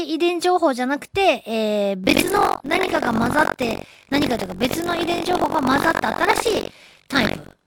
遺伝情報じゃなくて、えー、別の何かが混ざって何かというか別の遺伝情報が混ざった新しいタイプ